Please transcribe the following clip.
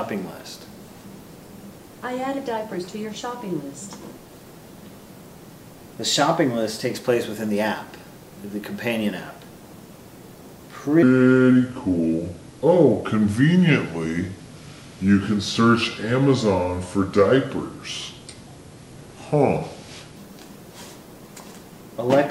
shopping list. I added diapers to your shopping list. The shopping list takes place within the app the companion app. Pretty cool. Oh, conveniently, you can search Amazon for diapers. Huh.